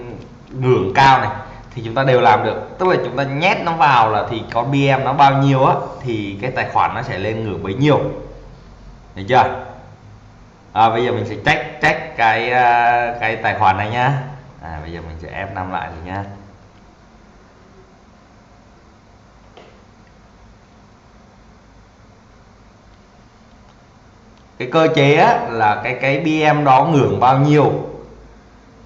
ngưỡng cao này thì chúng ta đều làm được tức là chúng ta nhét nó vào là thì có BM nó bao nhiêu á thì cái tài khoản nó sẽ lên ngưỡng bấy nhiêu được chưa à, bây giờ mình sẽ check check cái ờ, cái tài khoản này nhá à, bây giờ mình sẽ F5 lại rồi nhá cái cơ chế á, là cái cái BM đó ngưỡng bao nhiêu